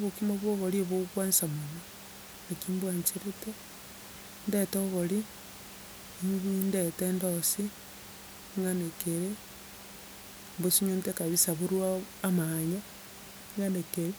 obokimo bwa obori, bogwansa mono, naki mbwoancherete, ndete obori, ndete ndosie, ng'anekere, mbosunyute kabisa borwe amaanya, ng'anekere,